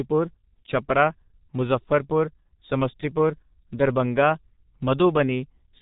Hajipur, Chhapra, Muzaffarpur, Samastipur, Darbhanga, Madhubani,